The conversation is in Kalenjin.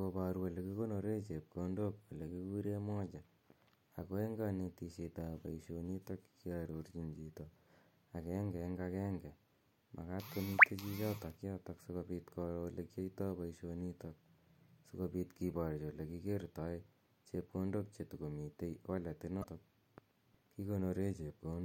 koboru olekikonore chepkondok ole kikure moja, ako eng kanetisietab boisionito kearorchin chito akenge eng akenge, makat komite chichoto yotok si kobit koro olekiyoitoi boisionitok sikobit kiborchi ole kikertoi chepkondok che takomitei waletinoto kikonore chepkondok.